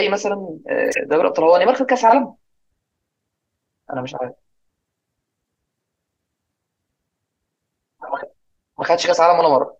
مثلا آه، دوري ابطال هو نيمار خد كاس عالم انا مش عارف ما خدش كاس عالم ولا مره